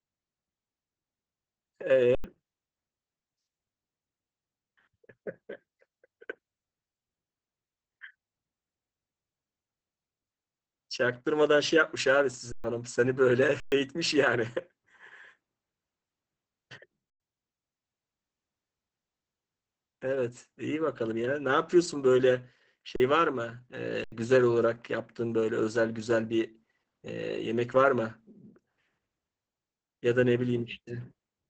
Ee, çaktırmadan şey yapmış abi sizin hanım. Seni böyle eğitmiş yani. Evet iyi bakalım ya. Ne yapıyorsun böyle şey var mı? Ee, güzel olarak yaptığın böyle özel güzel bir e, yemek var mı? Ya da ne bileyim işte.